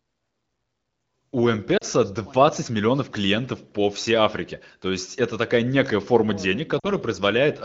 У МПСа 20 миллионов клиентов по всей Африке. То есть это такая некая форма денег, которая позволяет